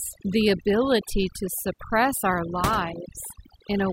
the ability to suppress our lives in a